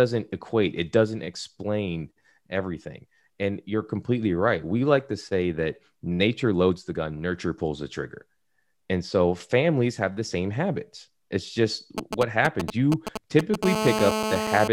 doesn't equate it doesn't explain everything and you're completely right we like to say that nature loads the gun nurture pulls the trigger and so families have the same habits it's just what happens. You typically pick up the habits,